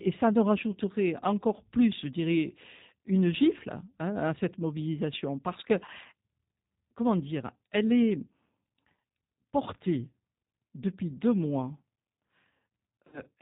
et, ça nous rajouterait encore plus je dirais une gifle hein, à cette mobilisation, parce que, comment dire, elle est portée depuis deux mois,